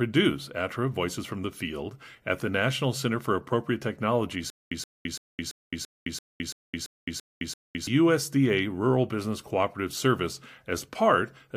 produce ATTRA Voices from the Field at the National Center for Appropriate Technologies the USDA Rural Business Cooperative Service as part